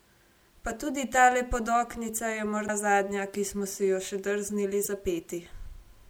Pa tudi tale podoknica je morda zadnja, ki smo si jo še drznili zapeti.